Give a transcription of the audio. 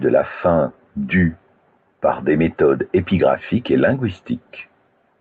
de la fin du par des méthodes épigraphiques et linguistiques.